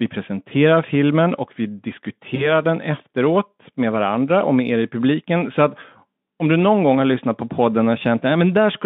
vi presenterar filmen och vi diskuterar den efteråt med varandra och med er i publiken. Så att om du någon gång har lyssnat på podden och känt, nej men där skulle